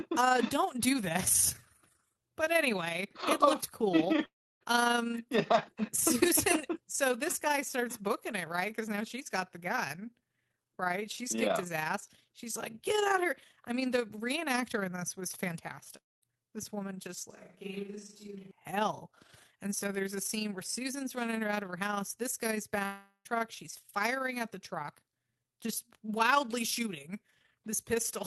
uh, don't do this. But anyway, it oh, looked cool. Um, yeah. Susan, so this guy starts booking it, right? Because now she's got the gun, right? She's kicked yeah. his ass. She's like, get out her. I mean, the reenactor in this was fantastic. This woman just like gave this dude hell. And so there's a scene where Susan's running her out of her house. This guy's back truck. She's firing at the truck just wildly shooting this pistol